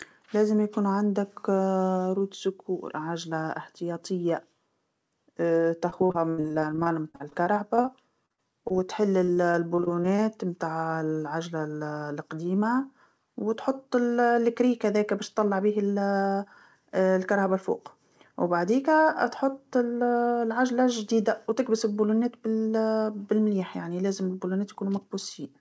لازم يكون عندك عجله إحتياطيه، تاخذها من الصندوق متاع الكرهبه وتحل ال- البولونات متاع العجله ال- القديمه وتحط ال- الرافعه هذاكا باش تطلع بيه ال- الكرهبا الفوق، وبعديكا تحط ال- العجله الجديده وتكبس البولونات بال- بالمليح يعني لازم البولونات يكون مقبوسين.